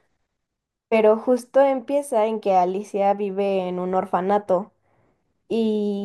pero justo empieza en que Alicia vive en un orfanato. Y